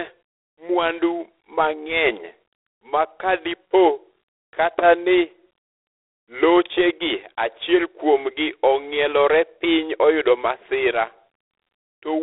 mwandu mang'eny ma ka dipo kata ni loche gi achiel kuom gi ong'ielore piny oyudo masira, to